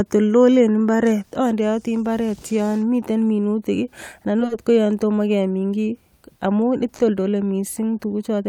atoltolen imbaret. Andeati imbaret yon miten minutik anan akok yo toma kemin kiy amun itoltolei mising tukuchotet